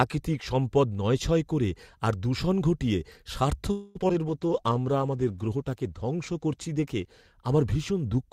প্রাকৃতিক সম্পদ নয়ছয় করে আর দূষণ ঘটিয়ে স্বার্থপরের মতো আমরা আমাদের গ্রহটাকে ধ্বংস করছি দেখে আমার ভীষণ দুঃখ